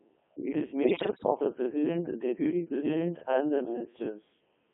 It is made up of the President, the Deputy President, and the Ministers.